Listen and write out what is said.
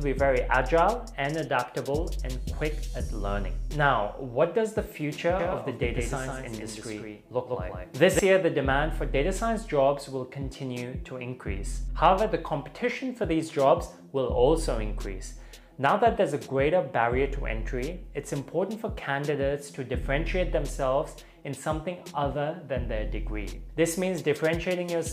be very agile and adaptable and quick at learning. Now, what does the future of the data science industry look like? This year, the demand for data science jobs will continue to increase. However, the competition for these jobs will also increase. Now that there's a greater barrier to entry, it's important for candidates to differentiate themselves in something other than their degree. This means differentiating